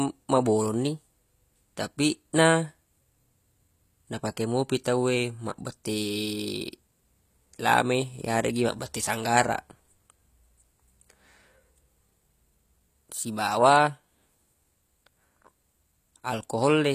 mabolonni tapi na napake mopi tawwe mabbette lame yareggi mabbette sanggaraq sibawa alkoholle